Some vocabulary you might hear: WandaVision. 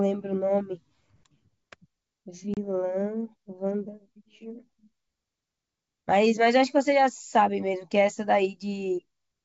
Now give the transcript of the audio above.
lembro o nome. Vilã WandaVision. Mas, mas eu acho que você já sabe mesmo que é essa daí de.